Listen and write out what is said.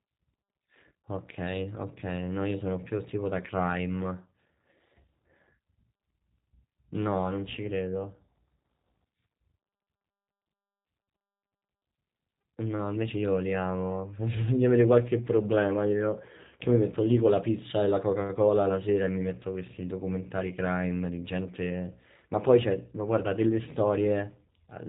Ok, ok, no, io sono più tipo da crime. No, non ci credo. No, invece io li amo. Penso di avere qualche problema io. Che io mi metto lì con la pizza e la Coca-Cola la sera e mi metto questi documentari crime di gente. Ma poi c'è, ma guarda, delle storie. Allora,